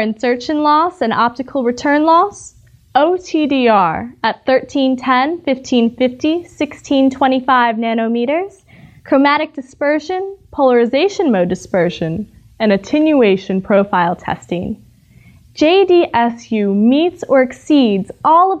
insertion loss and optical return loss, OTDR at 1310, 1550, 1625 nanometers, chromatic dispersion, polarization mode dispersion, and attenuation profile testing. JDSU meets or exceeds all of